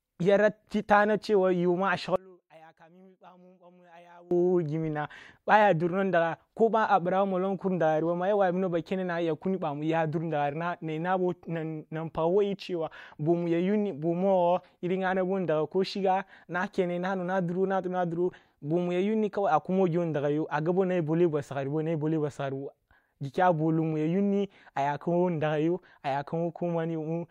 yara tana chewa yo ma a shaglo ayakam mimi ъamu bamu ayawo giminna, ъa aya durna ndaga ko ъa a bira wo mullong kurndagari ya wabina ba kene na yakkuni ъamu ya dur ndagari nai nabo nan pag woyi chewa boh mwogwo yiri ghanabo ndaga ko shiga na kene na duro nanona duro boh mu ya yunni kawai na a kumo ndaga yo agbo na e’bole ba sagribo na e’bole ba sagribo yo, gi kya boh lum ayakam wo ndaga yo akam wo ko man yo